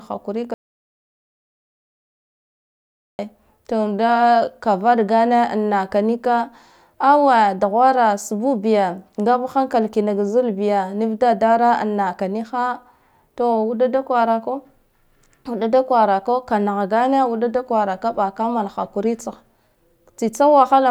hakurika ai, nga ka vaɗgane an naka nika awe duhwara subbu biya ngaba hankal inaka zarbiya niv dadaro an naka niha, to uɗa da kwarako uɗa da kwarako kanah gane uɗa da kwaraka ɓa ka man hakuri tsa tsitsa wahala